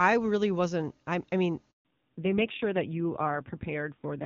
I really wasn't. I, I mean, they make sure that you are prepared for